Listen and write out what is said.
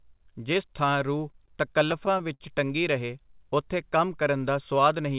ਜਿਸ ਥਾਂ ਰੂਹ ਤਕੱਲਫਾਂ ਵਿਚ ਟੰਗੀ ਰਹੇ, ਉਥੇ ਕੰਮ ਕਰਨ ਦਾ ਸੁਆਦ ਨਹੀਂ